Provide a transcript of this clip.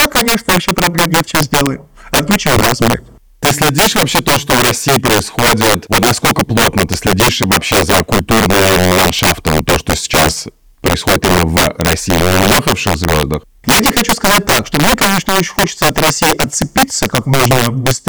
конечно, вообще проблем нет, сейчас сделаем. Отключим газ, блядь. Ты следишь вообще то, что в России происходит? Вот насколько плотно ты следишь вообще за культурным ландшафтом, то, что сейчас происходит именно в России, не уехавших звездах? Я тебе хочу сказать так, что мне, конечно, очень хочется от России отцепиться как можно быстрее